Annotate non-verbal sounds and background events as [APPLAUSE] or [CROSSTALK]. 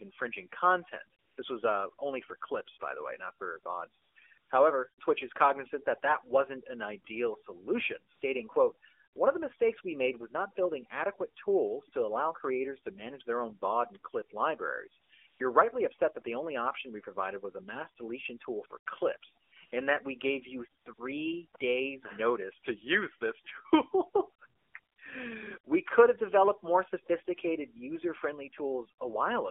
infringing content. This was uh, only for clips, by the way, not for VODs. However, Twitch is cognizant that that wasn't an ideal solution, stating, quote, one of the mistakes we made was not building adequate tools to allow creators to manage their own VOD and clip libraries. You're rightly upset that the only option we provided was a mass deletion tool for clips, and that we gave you three days' notice to use this [LAUGHS] tool we could have developed more sophisticated user friendly tools a while